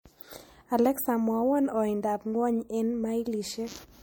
Alexa, mwawon ooindap ng'wony eng' mailisiek